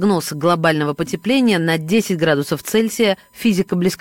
«Прогноз глобального потепления на 10 градусов Цельсия. Физика